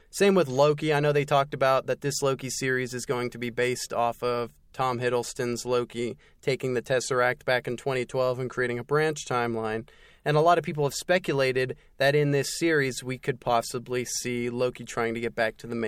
Same with Loki. I know they talked about that this Loki series is going to be based off of Tom Hiddleston's Loki taking the Tesseract back in 2012 and creating a branch timeline. And a lot of people have speculated that in this series, we could possibly see Loki trying to get back to the main